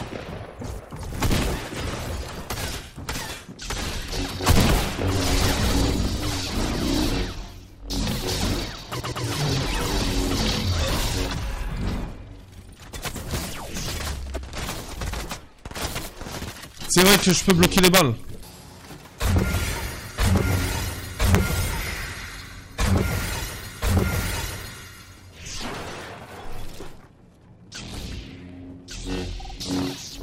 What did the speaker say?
C'est vrai que je peux bloquer les balles.